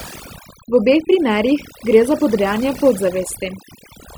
V obeh primerih gre za podrejanje podzavesti!